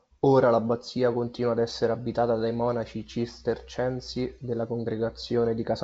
Ora l'abbazia continua ad essere abitata dai monaci cistercensi della congregazione di